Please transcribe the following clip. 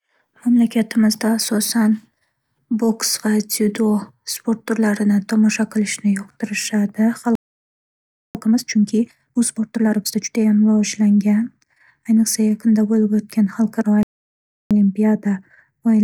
Mamlakatimizda asosan, boks va dzyudo sport turlarini tomosha qilishni yoqtirishadi xalqimiz, chunki bu sport turlari bizda judayam rivojlangan. Ayniqsa, yaqinda bo'lib o'tgan xalqaro olimpiada